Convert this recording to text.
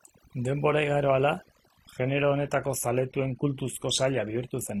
Denbora igaro hala, genero honetako zaletuen kultuzko saila bihurtu zen.